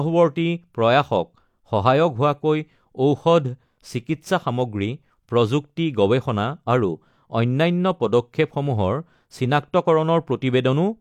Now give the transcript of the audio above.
অন্তঃৱৰ্তী প্ৰয়াসত সহায়ক হোৱাকৈ ঔষধ, চিকিৎসা সামগ্ৰী, প্ৰযুক্তি, গৱেষণা আৰু অন্যান্য পদক্ষেপসমূহৰ চিনাক্তকৰণৰ প্ৰতিবেদনো